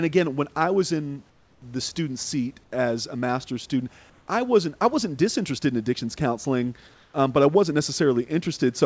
again, when I was in the student seat as a master's student, I wasn't I wasn't disinterested in addictions counseling, um, but I wasn't necessarily interested. So